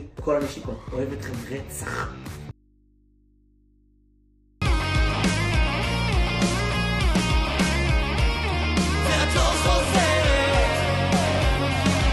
כל הנשיקות. אוהב אתכם רצח.